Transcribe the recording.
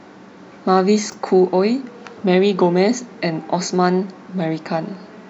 Mavis Khoo Oei Mary Gomes and Osman Merican